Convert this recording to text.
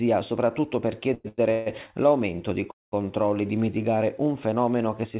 soprattutto per chiedere l'aumento di controlli, di mitigare un fenomeno che si